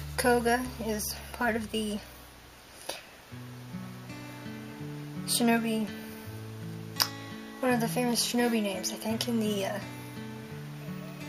Koga is part of the shinobi, one of the famous shinobi names, I think in the uh,